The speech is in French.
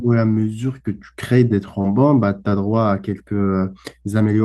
et à mesure que tu crées des thrombons, bah, tu as droit à quelques euh,